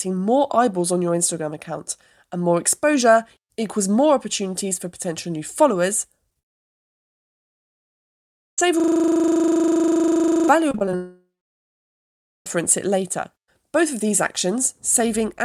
more eyeballs on your Instagram account, and more exposure equals more opportunities for potential new followers, savable valuable reference it later. Both of these actions, saving and